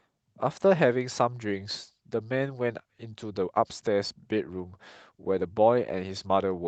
after having some drinks the man went into the upstairs bedroom where the boy and his mother